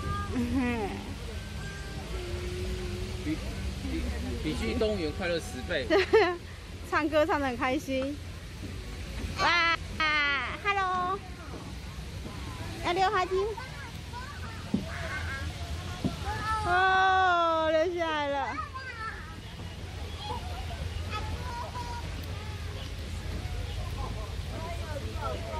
嗯哼。比比比去动物园快乐十倍。唱歌唱的很开心。哇，Hello，要溜滑梯。哦，溜下来了。